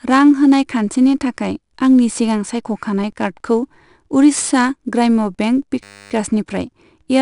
रां होनाय खान्थिनि थाखाय आंनि सिगां सायख'खानाय कार्डखौ उरिसा ग्राम्य बेंक बिकासनिफ्राय